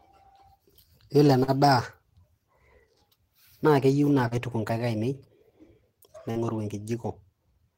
Yielo ena ndaa naa keiyeu naa kaituuk enkaik einen naing'oruu enkijiko,